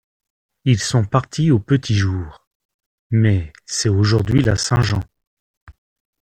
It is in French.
Ils sont partis au petit jour … mais c'est aujourd'hui la Saint-Jean.